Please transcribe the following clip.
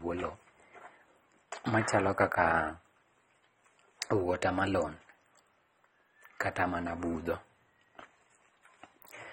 buo loo machalo kaka watermelon kata mana budho.